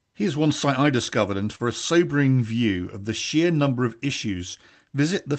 Here's one site I discovered, and for a sobering view of the sheer number of issues, visit the